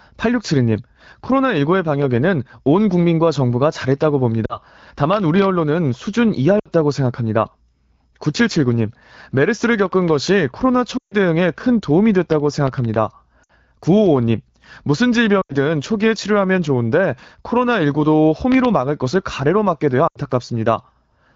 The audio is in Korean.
8672님, 코로나19의 방역에는 온 국민과 정부가 잘했다고 봅니다. 다만 우리 언론은 수준 이하였다고 생각합니다. 9779님, 메르스를 겪은 것이 코로나 초기 대응에 큰 도움이 됐다고 생각합니다. 955님, 무슨 질병이든 초기에 치료하면 좋은데 코로나19도 호미로 막을 것을 가래로 막게 되어 안타깝습니다.